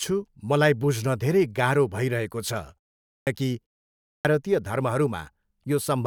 मलाई बुझ्न धेरै गाह्रो भइरहेको छ किनकि भारतीय धर्महरूमा यो सम्भव